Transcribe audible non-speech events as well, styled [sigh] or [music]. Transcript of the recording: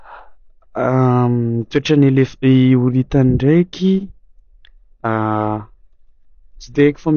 [noise] [hesitation] Toetran'ny elef- [hesitation] horita ndraiky [hesitation] tsy de haiky fao